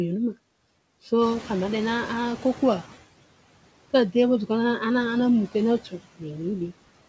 oruna, karoo radeghe ratol kua tade obho dikuabho ana unute rath dighi niibi